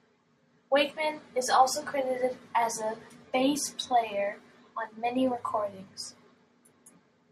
Wakeman is also credited as a bass player on many recordings.